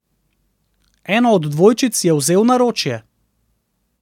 Eno od dvojčic je vzel v naročje.